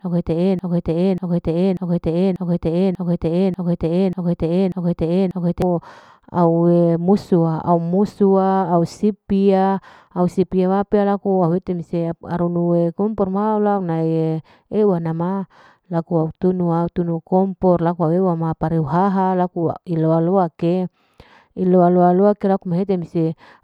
laku au musu wa, musuwa au sispi ya, au sipi ya au sipi ya wa pea laku au hete mese arunu'e kompor ma laona'e ew ama laku au tunua kompor reu ha ha, iloa loa loa mehete mese